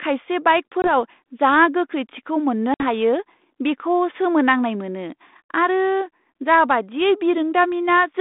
खायसे बाइकफोराव जा गोख्रैथिखौ मोन्नो हायो बेखौ सोमोनांनाय मोनो आरो जाबादियै बिरोंदामिना